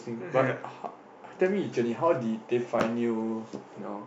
but ha~ tell me actually how did they find you you know